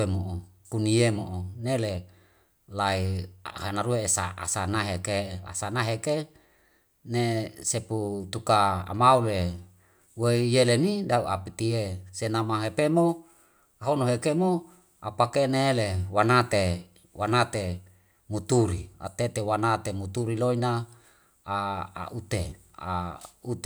mo'o, puniye mo'o nele lai hana rue esa asana heke, asana heke ne sepu tuka amau wei yele ni dau apitie senama hepe mo ahono heke mo apake nele wanate wanate muturi atete wanate muturi loi na a'ute, a'ute